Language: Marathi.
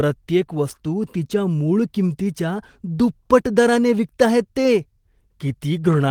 प्रत्येक वस्तू तिच्या मूळ किंमतीच्या दुप्पट दराने विकताहेत ते. किती